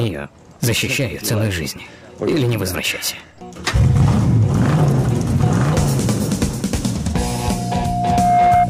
нее. Защищаю ее целую жизнь. Или не возвращайся.